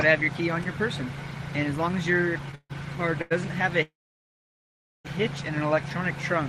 to have your key on your person. And as long as your car doesn't have a hitch and an electronic trunk,